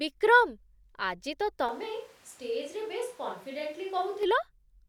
ବିକ୍ରମ! ଆଜି ତ ତମେ ଷ୍ଟେଜ୍‌ରେ ବେଶ୍ କନ୍ଫିଡେଣ୍ଟଲି କହୁଥିଲ!